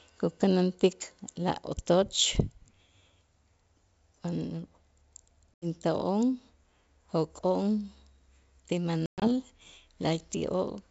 kukänäntik la otoch into'on joko'on ti manal la'ayti'oo'